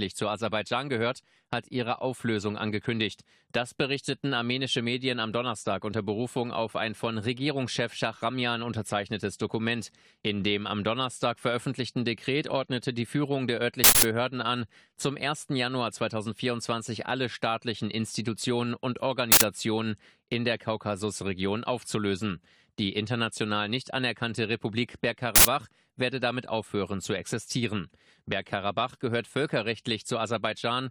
zu Aserbaidschan gehört, hat ihre Auflösung angekündigt. Das berichteten armenische Medien am Donnerstag unter Berufung auf ein von Regierungschef Schachramian unterzeichnetes Dokument. In dem am Donnerstag veröffentlichten Dekret ordnete die Führung der örtlichen Behörden an, zum 1. Januar 2024 alle staatlichen Institutionen und Organisationen in der Kaukasusregion aufzulösen. Die international nicht anerkannte Republik Bergkarabach werde damit aufhören zu existieren. Bergkarabach gehört völkerrechtlich zu Aserbaidschan,